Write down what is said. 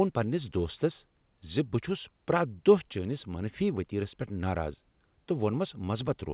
ووٚن پنٛنس دوستس ز بہٕ چھس پریتھ دۄہ چٲنس منفِی وتیرس پیٹھ ناراض تہٕ ووٚنمس مُثبت